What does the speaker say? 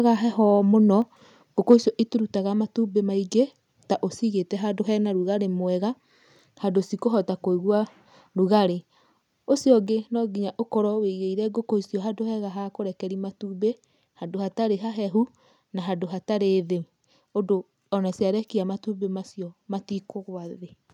heho mũno ngũkũ icio itirutaga matumbĩ maingĩ ta ũcigĩte handũ hena rugarĩ mwega, handũ cikũhota kũigwa rugarĩ. Ũcio ũngĩ nonginya ũkorwo wĩigĩire ngũkũ icio handũ hega ha kũrekeri matumbĩ, handũ hatarĩ hahehu na handũ hatarĩ thĩ ũndũ ona ciarekia matumbĩ macio matikũgũa thĩ.